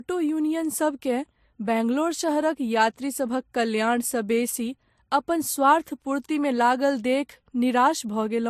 Auto यूनियनसभकेँ बैंगलोर शहरक यात्रीसभक कल्याणसँ बेसी अपन स्वार्थपूर्तिमे लागल देखि निराश भऽ गेलहुँ।